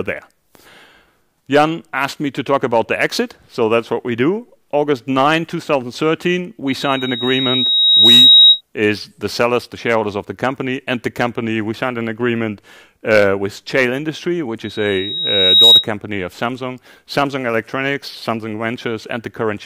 there. Jan asked me to talk about the exit, so that's what we do. August 9, 2013, we signed an agreement. We is the sellers, the shareholders of the company, and the company. We signed an agreement uh, with Cheil Industry, which is a uh, daughter company of Samsung, Samsung Electronics, Samsung Ventures, and the current